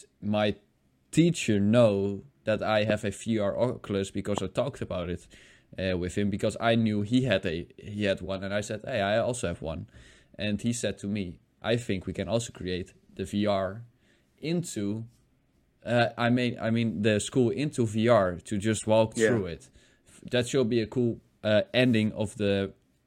my teacher know that I have a VR Oculus because I talked about it uh, with him because I knew he had a he had one and I said, "Hey, I also have one." And he said to me, "I think we can also create the VR into uh, I mean I mean the school into VR to just walk yeah. through it. That should be a cool uh, ending of the